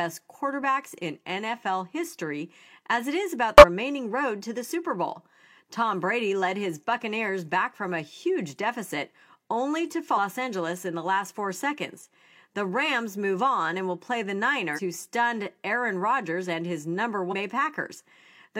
best quarterbacks in NFL history as it is about remaining road to the Super Bowl. Tom Brady led his Buccaneers back from a huge deficit, only to fall Los Angeles in the last four seconds. The Rams move on and will play the Niners, who stunned Aaron Rodgers and his number Bay Packers. The